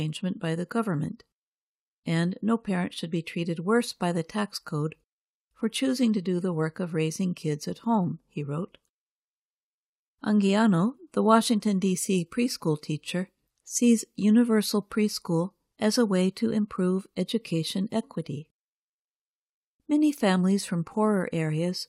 arrangement by the government and no parent should be treated worse by the tax code for choosing to do the work of raising kids at home, he wrote. Angiano, the Washington, D.C. preschool teacher, sees universal preschool as a way to improve education equity. Many families from poorer areas